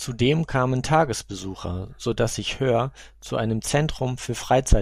Zudem kamen Tagesbesucher, so dass sich Höör zu einem Zentrum für